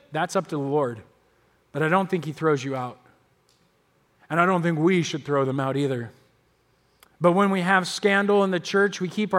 That's up to the Lord. But I don't think He throws you out. And I don't think we should throw them out either. But when we have scandal in the church, we keep